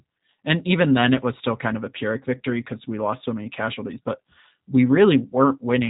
and even then it was still kind of a pyrrhic victory because we lost so many casualties but we really weren't winning